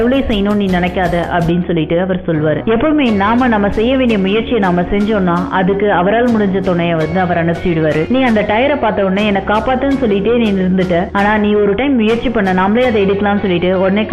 கடவுளே செய்யணும்னு நீ நினைக்காத அப்படின்னு சொல்லிட்டு அவர் சொல்வார் எப்பவுமே நாம நம்ம செய்ய வேண்டிய முயற்சியை நாம செஞ்சோம்னா அதுக்கு அவரால் முடிஞ்ச துணையை வந்து அவர் அனுப்பிச்சிடுவாரு நீ அந்த டயரை பார்த்த உடனே என்னை காப்பாத்துன்னு சொல்லிட்டே நீ இருந்துட்ட ஆனா நீ ஒரு டைம் முயற்சி பண்ண நாமளே அதை எடுக்கலாம்னு சொல்லிட்டு உடனே